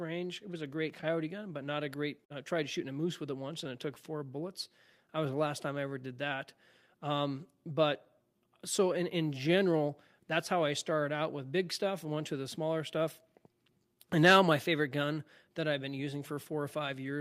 range, it was a great coyote gun, but not a great. I tried shooting a moose with it once, and it took four bullets. That was the last time I ever did that. Um, but so in in general, that's how I started out with big stuff and went to the smaller stuff. And now my favorite gun that I've been using for four or five years